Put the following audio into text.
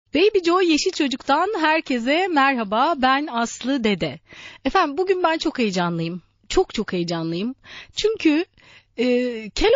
Baby Joy Yeşil Çocuk'tan herkese merhaba ben Aslı Dede. Efendim bugün ben çok heyecanlıyım. Çok çok heyecanlıyım. Çünkü e,